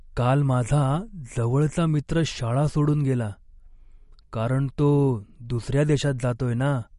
काल माझा जवळचा मित्र शाळा सोडून गेला, कारण तो दुसऱ्या देशात जातोय ना!